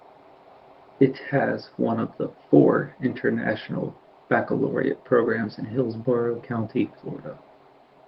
It has one of the four International Baccalaureate programs in Hillsborough County, Florida.